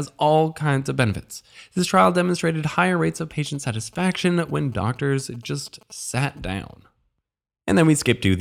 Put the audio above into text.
has all kinds of benefits. This trial demonstrated higher rates of patient satisfaction when doctors just sat down. And then we skip to